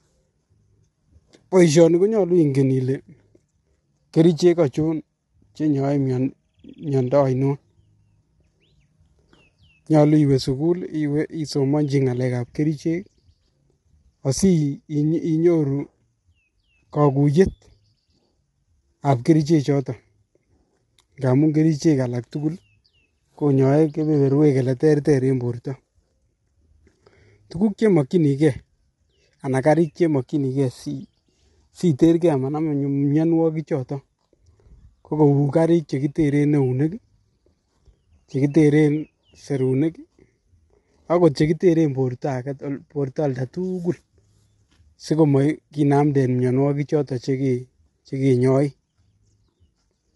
boishoni konyolu ingen Ile kerichek achon che nyoe miondo ainon. Nyolu iwe sugul I,isomonchi ngalekab kerichek asi inyoru kakuyetab kerichechoton. Ngamun kerichek alak tugul konyoe kebeberwek cheterter en borto. Tuguk chemokyinige sitergee komanamin mionwogik chiton ko kou karik chekiteren eunek, che kiteren serunik. ak chekiteren borto oldatugul sikomakinamden miowogik choton